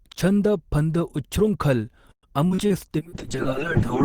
छंद फंद उच्छृंखल अमुचे स्तिमित जगाला ढवळू